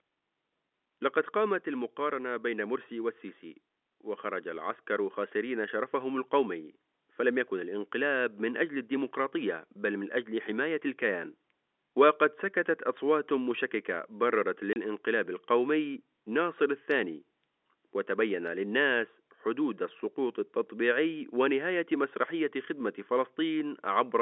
لقد قامت المقارنة بين مرسي والسيسي وخرج العسكر خاسرين شرفهم القومي فلم يكن الانقلاب من أجل الديمقراطية بل من أجل حماية الكيان وقد سكتت أصوات مشككة بررت للانقلاب القومي ناصر الثاني وتبين للناس حدود السقوط التطبيعي ونهاية مسرحية خدمة فلسطين عبر